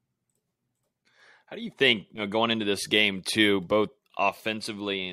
How do you think, know, going into this game too, both offensively